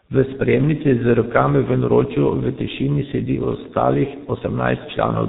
V sprejemnici z rokami v naročju v tišini sedi ostalih osemnajst članov